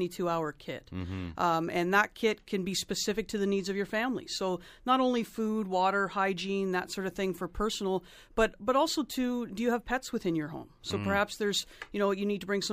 hour kit. Mm-hmm. Um, and that kit can be specific to the needs of your family. So, not only food, water, hygiene, that sort of thing for personal, but, but also to do you have pets? pets within your home. So mm. perhaps there's, you know, you need to bring some